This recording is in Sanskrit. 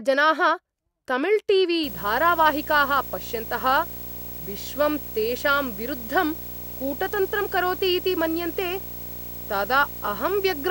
जनाः तमिळ् टी वी धारावाहिकाः पश्यन्तः विश्वं तेषां विरुद्धं कूटतन्त्रं करोति इति मन्यन्ते तदा अहं व्यग्रः